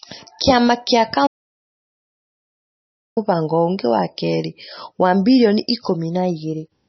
Kĩama kĩa Kauntĩ mũbango ũngĩ wa kerĩ wa mbirioni ikũmi na igĩrĩ .